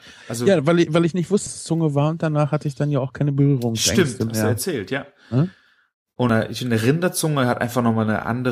also ja weil, ich, weil ich nicht wusste, dass es Zunge war und danach hatte ich dann ja auch keine Berührung. Stimmt, mehr. hast du erzählt, ja. Hm? Und der ich eine Rinderzunge hat einfach nochmal eine andere,